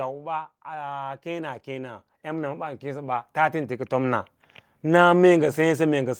yauro ba keema keens ban keisaba tataele ka to na da mee nga seesa